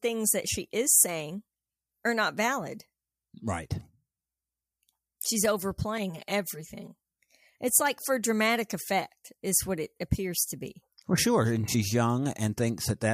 things that she is saying are not valid. Right. She's overplaying everything. It's like for dramatic effect, is what it appears to be. For sure. And she's young and thinks that